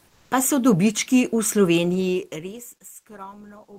Pa so dobički v Sloveniji res skromno